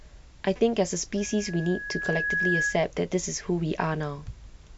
I think as A species we need to collectively accept that this is who we are now